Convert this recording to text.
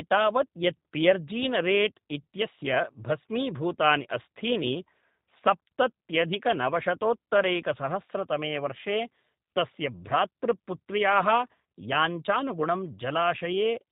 एतावत् यत् पियर्जीनरेट् इत्यस्य भस्मीभूतानि अस्थीनि सप्तत्यधिकनवशतोत्तरैकसहस्रतमे वर्षे तस्य भ्रातृपुत्र्याः याञ्चानुगुणं जलाशये